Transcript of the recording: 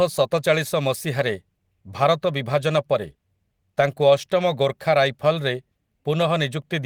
ଉଣେଇଶଶହସତଚାଳିଶ ମସିହାରେ ଭାରତ ବିଭାଜନ ପରେ, ତାଙ୍କୁ ଅଷ୍ଟମ ଗୋର୍ଖା ରାଇଫଲ୍‌ରେ ପୁନଃନିଯୁକ୍ତି